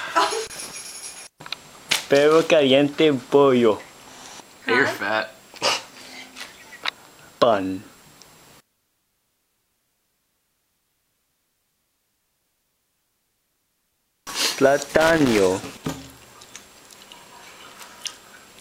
Pero caliente pollo. Pan. you're fat. Pan. Platano.